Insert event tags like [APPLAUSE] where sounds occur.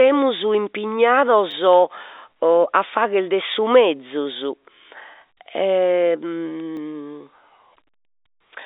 semus impignados o a fagher de su mezus e [HESITATION]